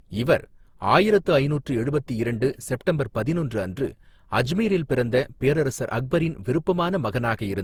இவர், ஆயிரத்து ஐநூற்று எழுபத்தி இரண்டு செப்டம்பர் பதினொன்று அன்று அஜ்மீரில் பிறந்த பேரரசர் அக்பரின் விருப்பமான மகனாக